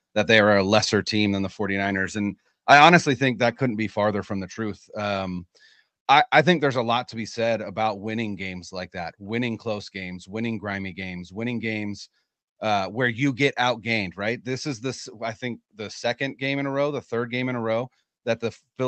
that they are a lesser team than the 49ers. And I honestly think that couldn't be farther from the truth. Um, I, I think there's a lot to be said about winning games like that, winning close games, winning grimy games, winning games uh, where you get outgained, right? This is this, I think, the second game in a row, the third game in a row that the